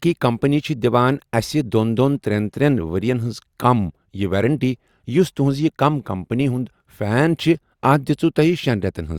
Company چھِ دِوان اَسہِ دوٚن دوٚن ترٛیَٚن ترٛیٚن ؤرۍ یَن ہٕنٛز کَم یہِ ویرَنٹی یُس تُہٕنٛز یہِ کَم کَمپٔنی ہٕنٛز فین چھِ اَتھ دِژوُ تُۄہہ شیٚن رٮ۪تَن ہنٛز۔